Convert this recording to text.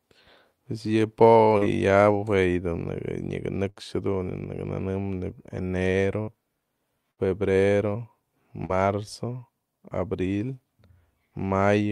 Pues yë po'o yë ya'abë jue yë nyëkënëx jadun yë nëkënë nëmëm nebya enero, febrero, marzo, abril, mayo,